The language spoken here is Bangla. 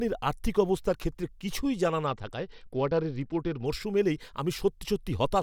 আর্থিক অবস্থার ক্ষেত্রে কিছুই জানা না থাকায় কোয়ার্টারের রিপোর্টের মরশুম এলেই আমি সত্যি সত্যি হতাশ